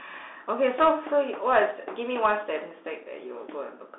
okay so so what is give me one statistic that you will go and look